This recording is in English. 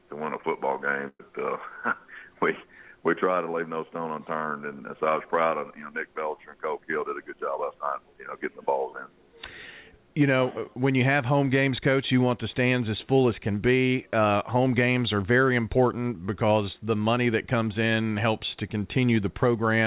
to win a football game, but uh, we we try to leave no stone unturned. And so I was proud of you know Nick Belcher and Cole Hill did a good job last night, you know, getting the balls in. You know, uh, when you have home games, coach, you want the stands as full as can be. Uh, home games are very important because the money that comes in helps to continue the program.